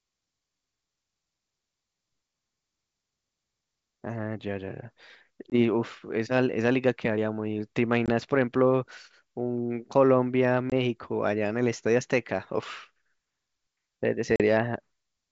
Ah, ya, ya, ya. Y uff, esa, esa liga quedaría muy. ¿Te imaginas, por ejemplo, un Colombia-México allá en el Estadio Azteca? Uf, sería